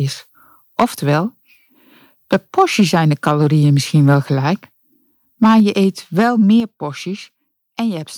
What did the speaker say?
is. Oftewel, per portie zijn de calorieën misschien wel gelijk, maar je eet wel meer porties en je hebt